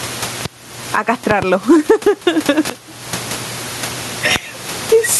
a castrarlo.